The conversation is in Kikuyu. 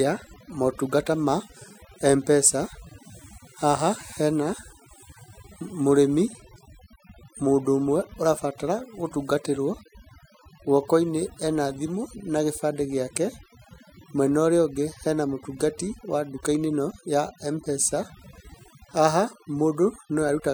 ya motungata ma mpesa. Haha hena mũrĩmi, mũndũ ũmwe ũrabatara gũtungatĩrwo. Guoko-inĩ ena thimũ na gĩbandĩ gĩake, mwenorĩũngĩ hena mũtungati wa nduka-inĩ ĩno ya mpesa. Haha mũndũ no arutaga